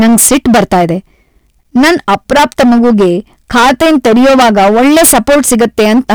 ನಂಗ್ ಸಿಟ್ ಬರ್ತಾ ಇದೆ. ನನ್ ಅಪ್ರಾಪ್ತ ಮಗುಗೆ ಖಾತೆನ್ ತೆರ್ಯೊವಾಗ್ ಒಳ್ಳೆ ಸಪೋರ್ಟ್ ಸಿಗುತ್ತೆ ಅಂತ್